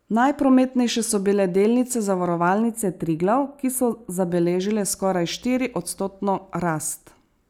Najprometnejše so bile delnice Zavarovalnice Triglav, ki so zabeležile skoraj štiriodstotno rast.